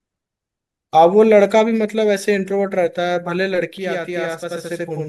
अब वो लड़का भी मतलब ऐसे इंट्रोवर्ट रहता है भले लड़की आती है आसपास ऐसे घूमती